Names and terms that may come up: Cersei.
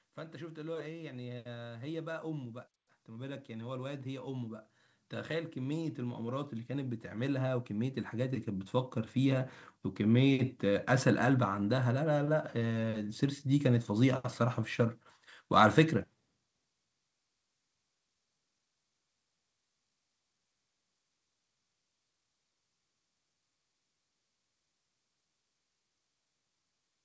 فانت شفت اللي هو ايه يعني آه، هي بقى امه بقى انت ما بالك يعني هو الواد هي امه بقى تخيل كميه المؤامرات اللي كانت بتعملها وكميه الحاجات اللي كانت بتفكر فيها وكميه آه، قسى القلب عندها لا لا لا آه، سيرسي دي كانت فظيعه الصراحه في الشر وعلى فكرة